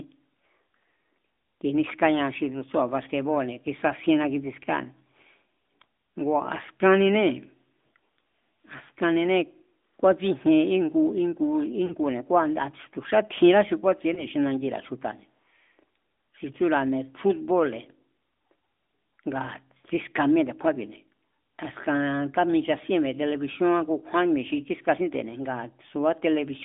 tinískáña xí tsúra̱ baskebóo̱lne̱, kisasienna kitsiskáa, ngua̱ a̱skanninée̱, a̱skanninée̱ kúátsíjien íngu, íngu, íngune̱. Tu̱ xá tjinrá xi kúátsiené xi nangira̱ chju̱ta̱ne̱ xi tsúra̱ mi̱e̱ fút bóo̱lne̱, ngaa̱ tsíska míée̱ nde̱kjúánbi̱ne̱, askan kaminchasíén mi̱e̱ telebisíónján kukjúán mi̱e̱ xi tsíska xínde̱ne̱ nga subá telebisíón